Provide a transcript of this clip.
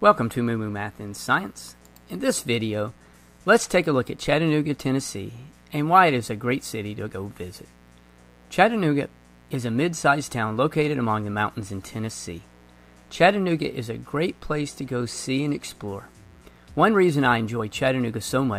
Welcome to Moo Moo Math and Science. In this video, let's take a look at Chattanooga, Tennessee and why it is a great city to go visit. Chattanooga is a mid-sized town located among the mountains in Tennessee. Chattanooga is a great place to go see and explore. One reason I enjoy Chattanooga so